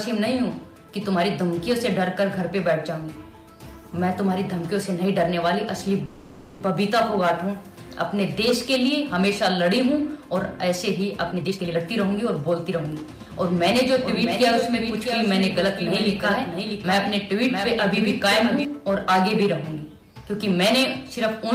वसीम नहीं हूँ कि तुम्हारी धमकियों से डर कर घर पे बैठ जाऊंगी मैं तुम्हारी धमकियों से नहीं डरने वाली असली बबीता फोगाट हूँ अपने देश के लिए हमेशा लड़ी हूँ और ऐसे ही अपने देश के लिए लड़ती रहूँगी और बोलती रहूँगी और मैंने जो ट्वीट किया उसमें कुछ भी मैंने गलत नहीं लिखा है मैं अपने ट्वीट पे अभी भी कायम हूँ और आगे भी रहूँगी क्योंकि मैंने सिर्फ उन